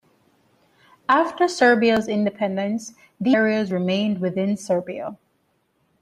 After Serbia's independence, these areas remained within Serbia.